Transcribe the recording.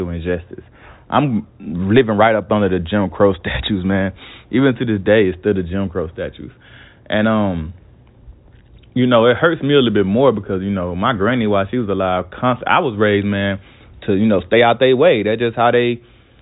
injustice. I'm living right up under the Jim Crow statues, man. Even to this day, it's still the Jim Crow statues. And um you know, it hurts me a little bit more because, you know, my granny while she was alive, constant. I was raised, man, to you know stay out their way. That's just how they